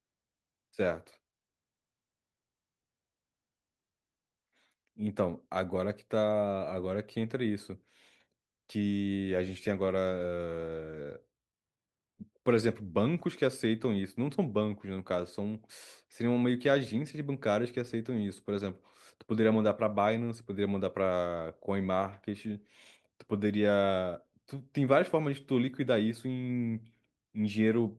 certo. Então, agora que tá, agora que entra isso. que a gente tem agora, eh, por exemplo, bancos que aceitam isso. Não são bancos, no caso, são seriam meio que agências bancárias que aceitam isso. Por exemplo, tu poderia mandar para Binance, poderia mandar para CoinMarket, Tu poderia. Tu, tem várias formas de tu liquidar isso em, em dinheiro,